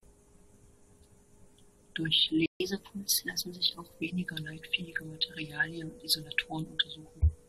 Durch Laserpulse lassen sich auch weniger leitfähige Materialien und Isolatoren untersuchen.